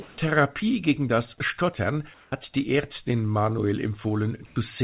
Therapie gegen das Stottern hat die Ärztin Manuel empfohlen zu